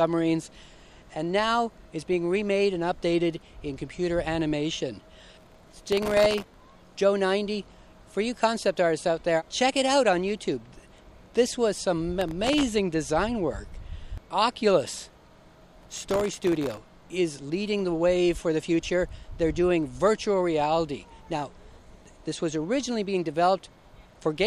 submarines, and now it's being remade and updated in computer animation. Stingray, Joe 90, for you concept artists out there, check it out on YouTube. This was some amazing design work. Oculus Story Studio is leading the way for the future. They're doing virtual reality. Now, this was originally being developed for